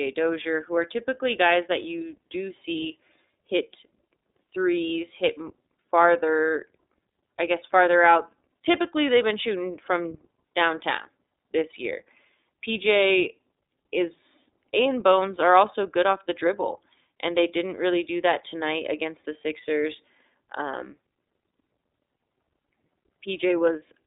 Dozier, who are typically guys that you do see hit threes, hit farther, I guess, farther out. Typically, they've been shooting from downtown this year. PJ is, and Bones are also good off the dribble, and they didn't really do that tonight against the Sixers. Um, PJ was